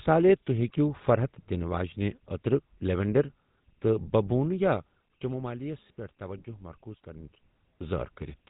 مِثالے، توہہِ ہیكِو فرحت دنہٕ واجِنہِ عترِ لیوینڈر تہٕ ببوٗنہٕ یا چمومایلس پیٹھ توجہ مركوٗز كرنٕچ زٲر كرِتھ